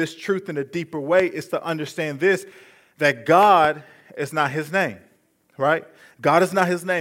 this truth in a deeper way is to understand this that God is not his name, right? God is not his name,